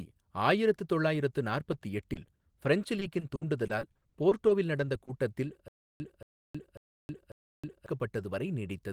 ஆயிரத்து தொள்ளாயிரத்து நாற்பத்து எட்டில், ஃப்ரெஞ்ச் லீக்கின் தூண்டுதலால், போர்டோவில் நடந்த கூட்டத்தில் உருவாக்கப்பட்டது வரை நீடித்தது.